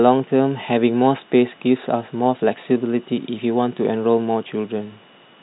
long term having more space gives us more flexibility if we want to enrol more children